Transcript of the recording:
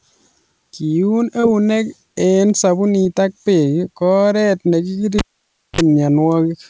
Keun eunek eng sabunit ak bek ko oret nikikirindoi mnyanwokik.